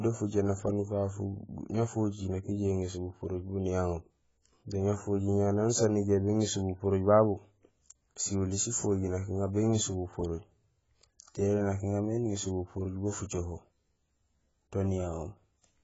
do fujééna fanuur fafu ñafujiir nak ijoow éŋésul bupuruj buun niyaŋoom. Do ñafojiir ña nanusaan béŋésul bupuruj babu, siwuli sifijiir naj iŋaar béŋésul bupuruj. Injé yo nak iŋa béŋésul bupuruj bu fucoho to niyaŋoom.